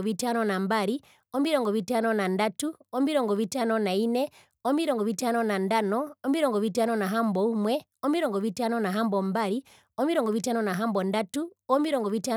vitano nambari, omirongo vitano nandatu. Omirongo vitano naine. Omirongo vitano nandano, omirongo vitano nahamboumwe, omirongo vitano nahambombari. Omirongo vitano nahambondatu. Omirongo vitano